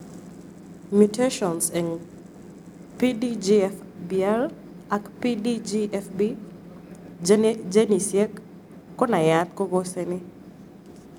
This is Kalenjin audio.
Mutations eng' PDGFBR ak PDGFB genisiek konaiyat kokoseni